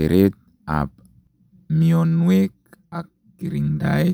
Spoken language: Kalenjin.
teret abmionwek ak kiringdaet